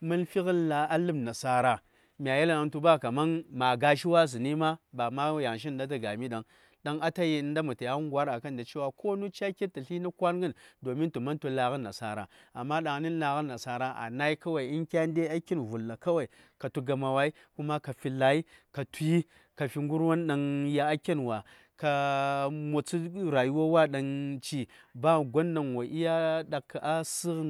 mən figən la: a ləb nasara ya yel dang tuba kaman ma gashi washi kar bama yanshi gən tə gami dang-dang atayi ngən mətaya ngwar a kan da cewa konu cil ki:r tə th nə kwaangən domin təman tu la:gh nasara amma dangəni la:ngə nasara a nayi kawai kya ndai kitn vulla kawai ka tu gama wai kuma ka fi lai ka ful ka fi ngərwon dang yi a ken wa ka motsə rayuwa dang ci ba gon dang wo dya dak kə a səngən a